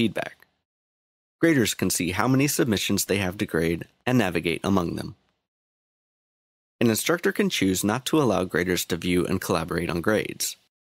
feedback. Graders can see how many submissions they have to grade and navigate among them. An instructor can choose not to allow graders to view and collaborate on grades.